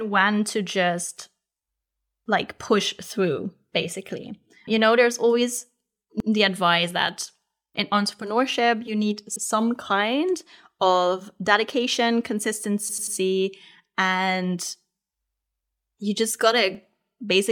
when to just like push through, basically. You know, there's always the advice that in entrepreneurship, you need some kind of dedication, consistency, and you just gotta basically